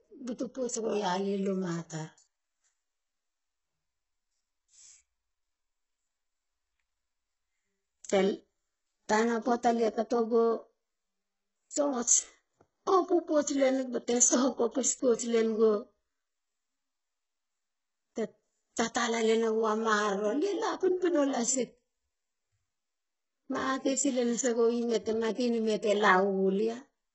butu pouts gua lie luma tar. tana poata lie takei go. songots opu pouts lenik ba te soho kopis pouts len go te tatala len e go maroro. lie la pinpino lasik. ma atei sil hasegi mei te. matiani mei te la gua lia.